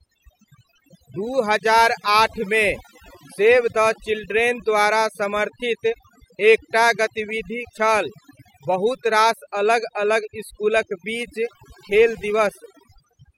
दू हजार आठमे , सेव द चिल्ड्रेन द्वारा समर्थित एकटा गतिविधि छल बहुत रास अलग अलग इसकुलक बीच खेल दिवस।